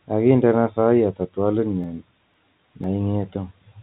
Kakindena sai ata twoliotnyu naingeto